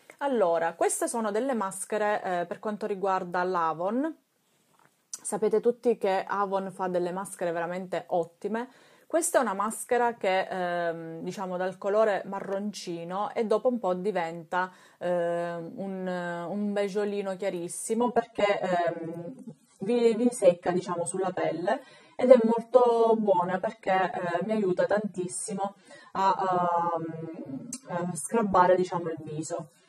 Allora, queste sono delle maschere eh, per quanto riguarda l'Avon. Sapete tutti che Avon fa delle maschere veramente ottime questa è una maschera che ehm, diciamo dal colore marroncino e dopo un po' diventa ehm, un, un beggiolino chiarissimo perché ehm, vi, vi, secca diciamo sulla pelle ed è molto buona perché eh, mi aiuta tantissimo a, a, mm, a scrabbare diciamo il viso.